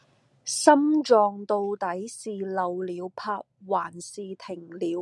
心臟到底是漏了拍還是停了